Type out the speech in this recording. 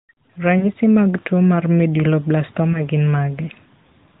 Ranyisi mag tuwo mar Medulloblastoma gin mage?